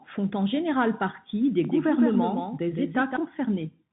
font en général partie des gouvernements des États concernés.